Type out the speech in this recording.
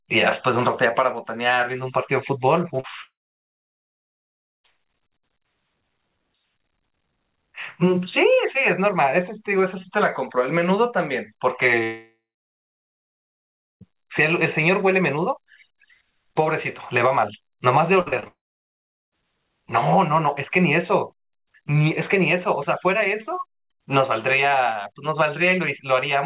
y ya después de un rato ya para botanear, viendo un partido de fútbol, uff. Mm, Sí, sí, es normal. Esa, sí, te digo, esa sí te la compro. El menudo también, porque Si el, el señor huele menudo, pobrecito, le va mal. Nomás de olerlo. No, no, no, es que ni eso. Ni, es que ni eso. O sea, fuera eso, nos valdría, pues nos valdría y lo, lo haríamos